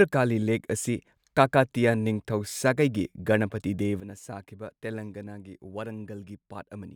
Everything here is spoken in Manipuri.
ꯚꯗ꯭ꯔꯀꯥꯂꯤ ꯂꯦꯛ ꯑꯁꯤ ꯀꯀꯇꯤꯌꯥ ꯅꯤꯡꯊꯧ ꯁꯥꯒꯩꯒꯤ ꯒꯅꯄꯇꯤ ꯗꯦꯕꯥꯅ ꯁꯥꯈꯤꯕ ꯇꯦꯂꯪꯒꯥꯅꯥꯒꯤ ꯋꯥꯔꯥꯡꯒꯜꯒꯤ ꯄꯥꯠ ꯑꯃꯅꯤ꯫